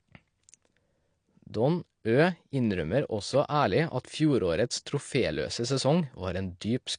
Don Ø innrømmer også ærlig at fjorårets troféløse sesong var en dyp